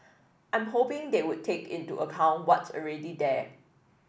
I'm hoping they would take into account what's already there